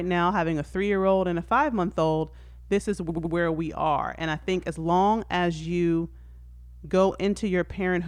now, having a three year old and a five month old, this is where we are. And I think as long as you go into your parenthood